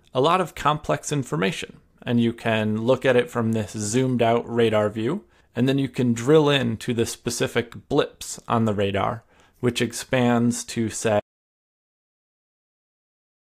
a lot of complex information. And you can look at it from this zoomed out radar view, and then you can drill in to the specific blips on the radar, which expands to, say,